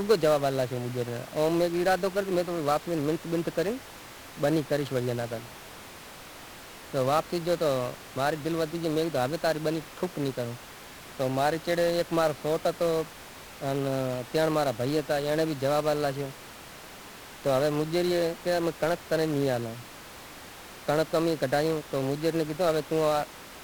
بس بھری امیں جاں تقریبن خاشا سورا ہوئیں دوست ہوئیں تقریبن اسکول را زیتلا بھی سورا ہوئیں ای شاہ عبدالطیف بھٹائی مطلب ایئں تلا ٹھاول اے گھومی فری بیڑی بھی لاگل اے مطلب ائیں بیزو جکو شاہ عبدالطیف بھٹائی ری جکو مزار اے ایئں